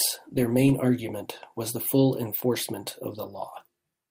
their main argument was the full enforcement of the law.